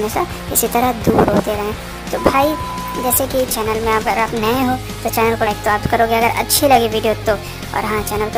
हमेशा इसी तरह दूर होते रहें तो भाई जैसे कि चैनल में अगर आप नए हो तो चैनल को लाइक तो आप करोगे अगर अच्छी लगी वीडियो तो और हाँ चैनल को